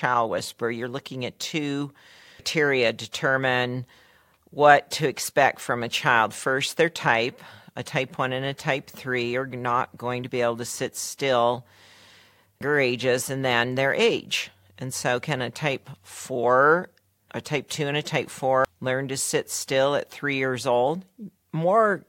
Child Whisperer. You're looking at two criteria determine what to expect from a child. First, their type a type 1 and a type 3 are not going to be able to sit still younger ages and then their age. And so, can a type 4, a type 2, and a type 4 learn to sit still at three years old? More